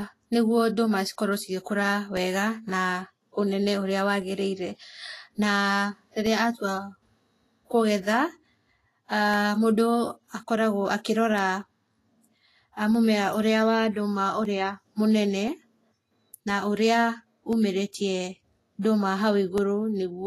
nĩgũo ndũma cikorwo cigĩkũra wega na ũnene ũrĩa wagĩrĩĩre. Na rĩrĩa atũa kũgetha mũndũ nĩ akoragwo akĩrora mumea wa ndũma ũrĩa mũnene na ũrĩa ũmĩrĩtĩe ndũma haũ ĩgũrũ nĩgũo